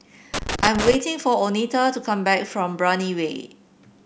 I am waiting for Oneta to come back from Brani Way